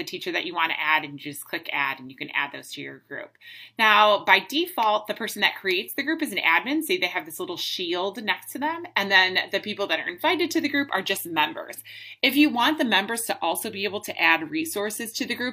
teacher that you want to add and you just click add and you can add those to your group. Now, by default, the person that creates the group is an admin. See, they have this little shield next to them. And then the people that are invited to the group are just members. If you want the members to also be able to add resources to the group,